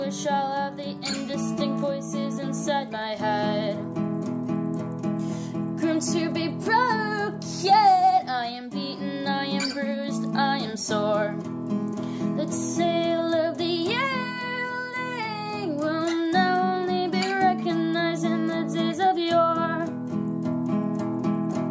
all of the indistinct voices inside my head. Groomed to be broke, yet I am beaten, I am bruised, I am sore.